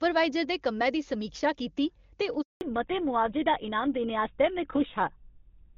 Supervisor दे कम्मै दी समीक्षा कीती ते मते मुआवजे दा इनाम देने आस्तै में खुश हा।